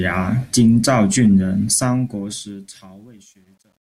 牙，京兆郡人，三国时曹魏学者。